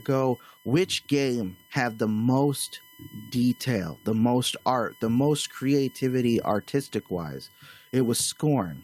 go, which game had the most detail, the most art, the most creativity artistic wise, it was Scorn.